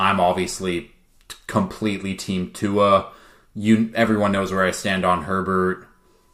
I'm obviously completely team Tua. You everyone knows where I stand on Herbert.